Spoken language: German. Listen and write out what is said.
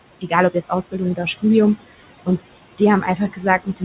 egal ob jetzt Ausbildung oder Studium. Und die haben einfach gesagt, mit dem